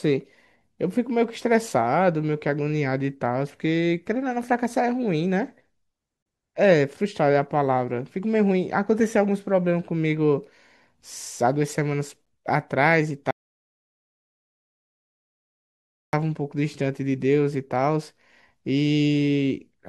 você, eu fico meio que estressado, meio que agoniado e tal, porque querendo ou não, fracassar é ruim, né? É, frustrado é a palavra. Fico meio ruim. Aconteceu alguns problemas comigo s- há duas semanas atrás e tal, tava um pouco distante de Deus e tal. E